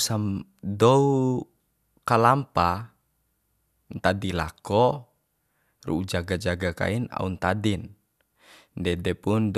sam dou kalampa ntadi lako ru'u jaga jaga kain au ntadin ndede pun